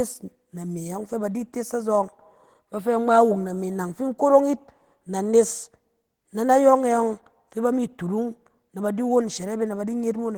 nyes name yɔng fɛ ba di tes azɔng. Ba fɛ ngma wuk, name nɔng fi in di rorong yit, na nes na na yɔng e yɔng fɛ ba mi turung, na ba di won ishɛrɛp e, na ba di nye yit mo